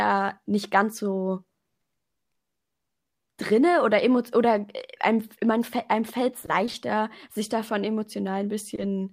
da nicht ganz so drinne oder, oder äh, einem, einem fällt es leichter, sich davon emotional ein bisschen